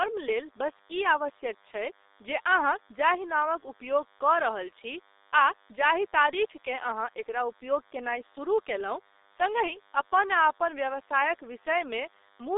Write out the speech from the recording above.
form लेल बस ई आवश्यक छै जे अहाँ जाहि नामक उपयोग कऽ रहल छी आ जाहि तारीखकेँ अहाँ एकरा उपयोग कयनाय शुरू कयलहुँ, सङ्ग हि अपन आ अपन व्यवसायक विषयमे मे